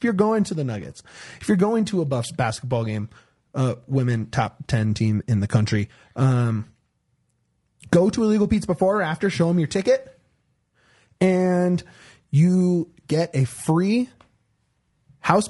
you're going to the Nuggets, if you're going to a Buffs basketball game, uh, women top 10 team in the country, um, go to Illegal Pete's before or after, show them your ticket, and you get a free house